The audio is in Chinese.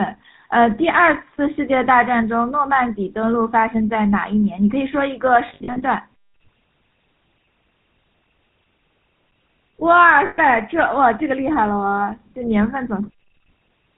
份。呃，第二次世界大战中，诺曼底登陆发生在哪一年？你可以说一个时间段。哇塞，这哇这个厉害了哇！这年份总是